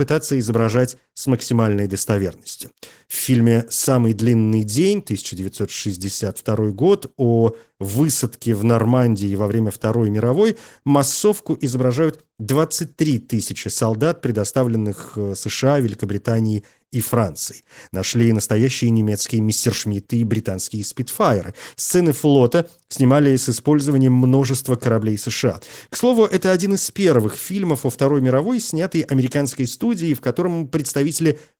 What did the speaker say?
пытаться изображать с максимальной достоверностью. В фильме «Самый длинный день» 1962 год о высадке в Нормандии во время Второй мировой массовку изображают 23 тысячи солдат, предоставленных э, США, Великобритании и Франции. Нашли и настоящие немецкие мистершмитты и британские спитфайры. Сцены флота снимали с использованием множества кораблей США. К слову, это один из первых фильмов о Второй мировой, снятый американской студией, в котором представители